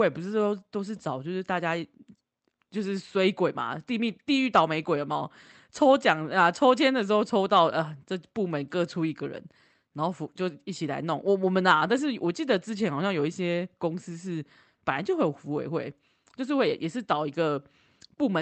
也不是说都是找，就是大家就是衰鬼嘛，地命、地狱倒霉鬼了嘛。抽奖啊，抽签的时候抽到啊，这部门各出一个人，然后服就一起来弄。我我们啊，但是我记得之前好像有一些公司是本来就会有服委会，就是会也是找一个部门